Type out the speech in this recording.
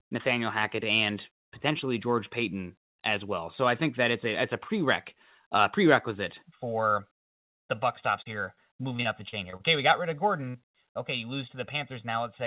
Nathaniel Hackett and potentially George Paton as well. So I think that it's a it's a prereq uh, prerequisite for the buck stops here, moving up the chain here. Okay, we got rid of Gordon okay, you lose to the Panthers now. Let's say